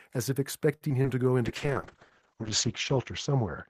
as if expecting him to go into camp or to seek shelter somewhere